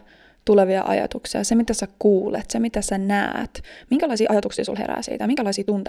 tulevia ajatuksia, se mitä sä kuulet, se mitä sä näet, minkälaisia ajatuksia sul herää siitä, minkälaisia